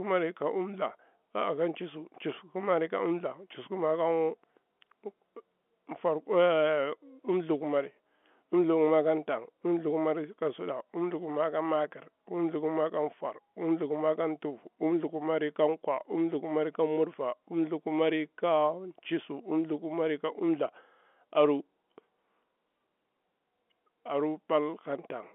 chisukumari ka chisu, chisu kumari ka umtha, umthikumari, umthu kumari ka tang, umthu kumari ka suɗa, umthu kumari ka makir, umthu kumari ka fwar, umthu kumari ka tufu, umthu kumari ka kwa, umthu kumari ka murfa, umthkumari ka chisu, umthu kumari ka umtha, trupal. Arupal ka pal,